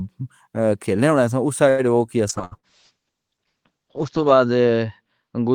کھیلنے والا تھا اس سائیڈ۔ وہ کیاساں اس تو بعد؟